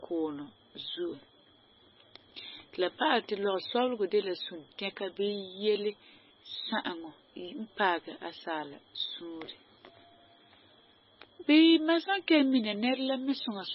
kuunɔ zuo. Ti la pa'alɛ ti lɔgesɔbelɔ de la sudɛka bii yele sa'aŋɔ n paagɛ asaala suure. Bii mam san kelum mina nɛra la mɛ suŋa